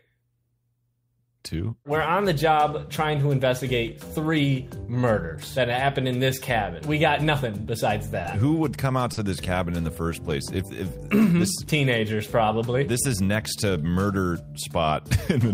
We're on the job trying to investigate three murders that happened in this cabin. We got nothing besides that. Who would come out to this cabin in the first place? If, if this teenagers probably. This is next to murder spot in the